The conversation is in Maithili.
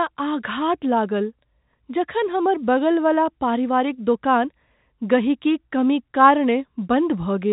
आघात लागल जखन हमर बगल वाला पारिवारिक दोकान गहिकीक कमीक कारणें बन्द भऽ